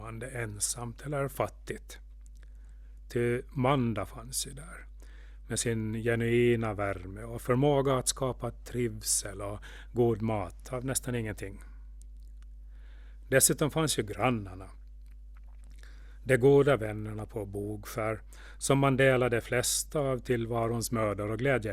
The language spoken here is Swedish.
ensamt eller fattigt. Ty Manda fanns ju där med sin genuina värme och förmåga att skapa trivsel och god mat av nästan ingenting. Dessutom fanns ju grannarna. De goda vännerna på Bogskär som man delade de flesta av tillvarons mödor och glädjeämnen